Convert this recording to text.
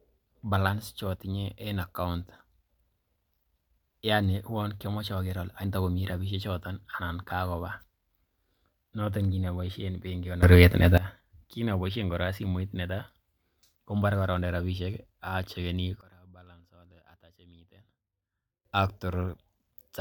balance che otinye en account yaani uwon kiamoche oger ole ng'wan tagomi rabishek choton anan kagoba noton kiit kinoboisien benki en konorwet netai. Kin aboisien simoit kora netai, ko mbore konde rabishek i, acheckeni kora balance ole ata rabishek che miten ak tor